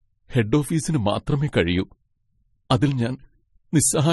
Head ഓഫീസിന് മാത്രമേ കഴിയൂ, അതിൽ ഞാൻ നിസ്സഹായനാണ്.